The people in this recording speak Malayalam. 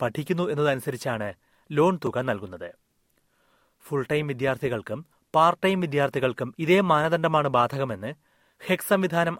പഠിക്കുന്നു എന്നതനുസരിച്ചാണ് ലോൺ തുക നൽകുന്നത് ഫുൾ ടൈം വിദ്യാർത്ഥികൾക്കും പാർട്ട് ടൈം വിദ്യാർത്ഥികൾക്കും ഇതേ മാനദണ്ഡമാണ് ബാധകമെന്ന് ഹെക് സംവിധാനം